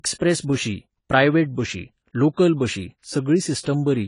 express बशी, private बशी, local बशी, सगळी सिस्टम बरी